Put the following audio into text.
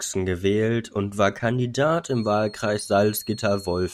gewählt und war Kandidat im Wahlkreis Salzgitter-Wolfenbüttel.